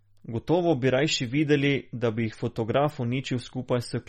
Gotovo bi rajši videli, da bi jih fotograf uničil skupaj s